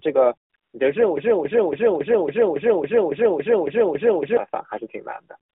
这个你的任务办法，还是挺难的。